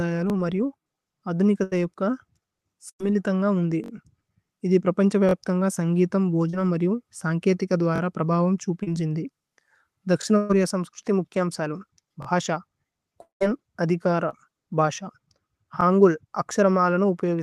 മര്യു। അദുനികഥയുക്ക സമിലിതന്ഗ ഉന്ധി ഇഥി। പ്രപന്ഛ വപ്ഥന്ഗ സന്ഗീതമ് ബോജന മര്യു। സന്കേതിക ദുഅര പ്രബവമ് ഛുപിന്ജിന്ദി ദക്ശിന। കോരേഅ സമ്സ്ക്രുതി മുഖ്യമ്സലു ഭ്ഹശ അധികര ഭശ ഹന്ഗുല് അക്ശര മലനു ഉപയോഗി।